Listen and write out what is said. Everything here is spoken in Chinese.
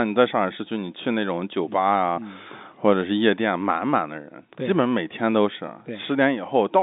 你在上海市区，你去那种酒吧啊，或者是夜店，满满的人，基本每天都是，十点以后到